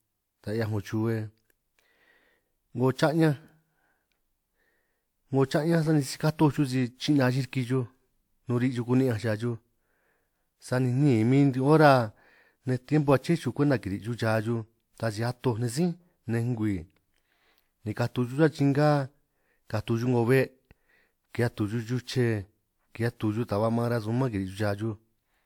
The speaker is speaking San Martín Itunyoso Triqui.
ta 'hiaj 'ngo chuhue, 'ngo cha'ñanj 'ngo cha'ñanj sani si katoj chuj si chinaa achin riki chuj, nun ri' chuj kuni'ñanj cha chuj sani niin min ora nej tiempo aché chuj kwenta kiri chuj cha chuj, taj si atoj nej sí nej ngwii ni katu chuj chuhua chingá katu chuj 'ngo be', ki'hiaj tu chuj chuche ki'hiaj tu chuj ta ba maan rasuun man kiri' chuj cha chuj,